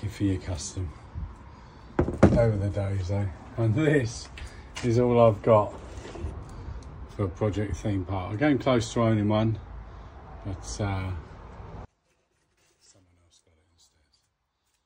you for your custom over the days though. Eh? And this is all I've got for a Project Theme Park. I came close to owning one, but uh, someone else got it instead.